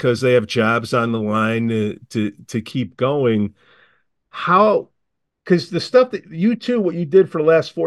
because they have jobs on the line to to, to keep going. How? Because the stuff that you two, what you did for the last